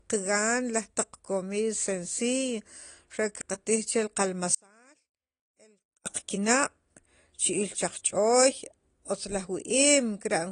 qagan laj taq comid sensiy re qatij chel qalmasal q'aq kinaq' chi'iil ch'aqch'ooy otz laj wa'iim kirb'an